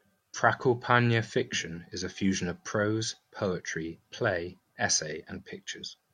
Prakalpana fiction is a fusion of prose, poetry, play, essay, and pictures.